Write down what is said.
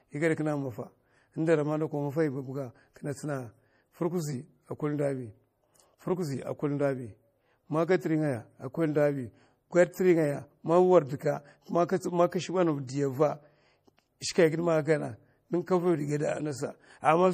igada kina a mam matta, maffai babga kina tsina firkuzi a kwal ndou bi, tukuzi a kwel ndou bi man gad tnngaya a kwul ndoubi gad tiringaya man wardika man ka shlban midiya ka shka gid ma nka gana aman